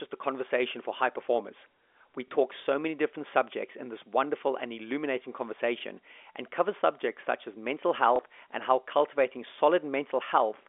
just a conversation for high performers. We talk so many different subjects in this wonderful and illuminating conversation and cover subjects such as mental health and how cultivating solid mental health